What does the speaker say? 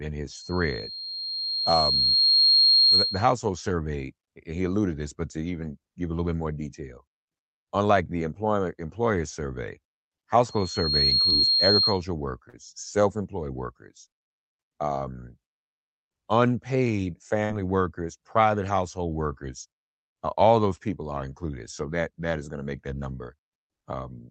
in his thread. Um, for the, the household survey, he alluded this, but to even give a little bit more detail, unlike the employment employer survey, household survey includes agricultural workers, self-employed workers, um, unpaid family workers, private household workers, uh, all those people are included. So that that is going to make that number um,